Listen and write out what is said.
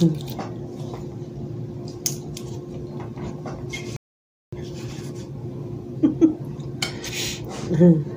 LDB,